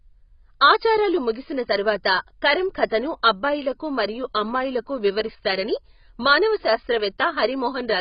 ఆచారాలు ముగిసిన తరువాత, కరం కథను అబ్బాయిలకు మరియు అమ్మాయిలకు వివరిస్తారని మానవశాస్త్రవేత్త హరి మోహన్